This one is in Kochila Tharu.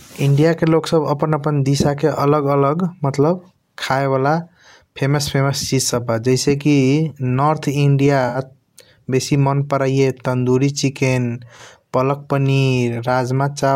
इंडिया के लोग सब आपण अपना दिस के आलग आलग मतलब खाया वाला फेमस फेमस चीज सब बा । जैसे की नॉर्थ इंडिया बेसी मन पारैया तंदूरी चिककेन पालक पनीर राजमा